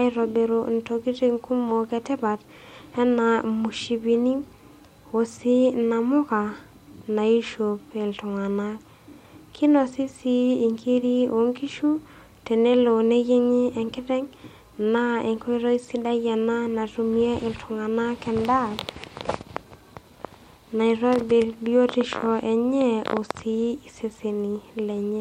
aitobirunye intokitin kumok e tipat anaa imushipini o sii inamuka, naishop iltung'ana. Keinosi sii inkiri oo nkishu, tenelo neyieng'i enkiteng' naa enkoitoi sidai ena natumie iltung'ana endaa naitobir biotisho enye o sii iseseni lenye.